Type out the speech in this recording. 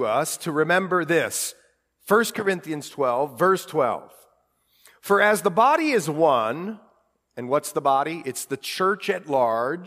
us to remember this 1 Corinthians 12, verse 12. For as the body is one, and what's the body? It's the church at large.